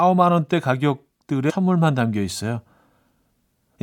5만원대 가격들의 선물만 담겨 있어요.